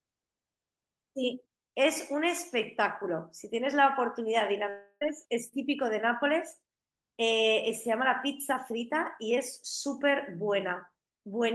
Sí, es un espectáculo. Si tienes la oportunidad de ir a Nápoles, es típico de Nápoles. eh, eh, se llama la pizza frita y es súper buena,